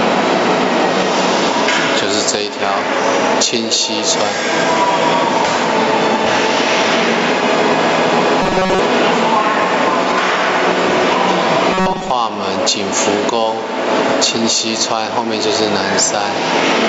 就是这一条清溪川。光化门、景福宫、清溪川，后面就是南山。